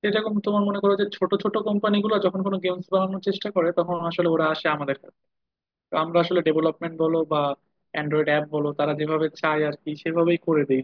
সেরকম তোমার মনে করো যে ছোট ছোট কোম্পানি গুলো যখন কোনো গেমস বানানোর চেষ্টা করে তখন আসলে ওরা আসে আমাদের কাছে তো আমরা আসলে ডেভেলপমেন্ট বলো বা অ্যান্ড্রয়েড অ্যাপ বলো তারা যেভাবে চায় আর কি সেভাবেই করে দেই